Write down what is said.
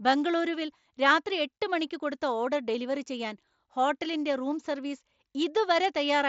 ബെംഗളൂരുവിൽ രാത്രി എട്ട് മണിക്ക് കൊടുത്ത ഓർഡർ ഡെലിവറി ചെയ്യാൻ ഹോട്ടലിന്‍റെ റൂം സർവീസ് ഇതുവരെ തയ്യാറായിട്ടില്ല.